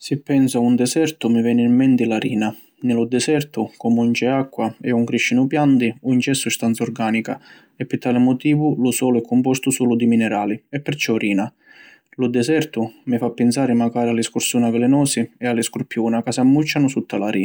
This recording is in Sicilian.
Si pensu a un desertu mi veni in menti la rina. Ni lu desertu, comu ‘un c’è acqua e ‘un criscinu pianti, ‘un c’è sustanza organica e pi tali motivu lu solu è cumpostu sulu di minerali e perciò rina. Lu desertu mi fa pinsari macari a li scursuna velenosi e a li scurpiuna ca s’ammuccianu sutta la rina.